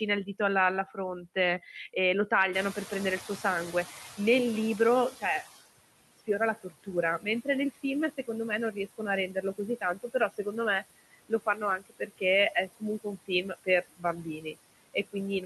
il dito alla, alla fronte e lo tagliano per prendere il suo sangue. Nel libro, cioè, sfiora la tortura, mentre nel film, secondo me, non riescono a renderlo così tanto, però secondo me lo fanno anche perché è comunque un film per bambini e quindi non